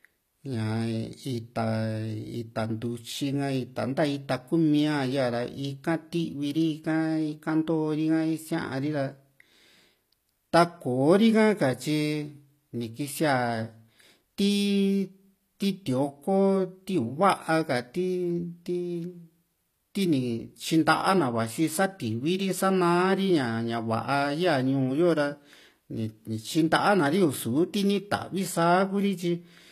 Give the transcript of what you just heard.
ñaa ita ita ntutyi ka ita nta ita kuumia yaa ra ika tiviri ika ikaa ntoori´a isia´ri ra ta koo ri ha ka tyi ni kisíaa ti ti tioko ti ii´va ka ti ti ti´ni tyintaa na vasi sativi ri sa´naa ri ña va´a ya ñuu yo ra ni tyintgana ri i´su tini tavi saa kuu ri tyi